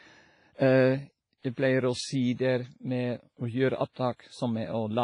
Jeg pleier å si det er med å gjøre opptak som med å